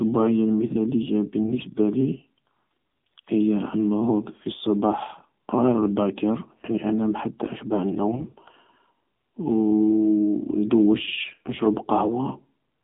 الأسبوعية المثالية بالنسبة لي هي النهوض في الصباح غير الباكر يعني أنام حتى أشبع النوم و ندوش و نشرب قهوة